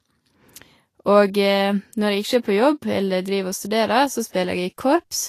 Og når jeg ikke er på jobb eller driver og studerer, så spiller jeg i korps.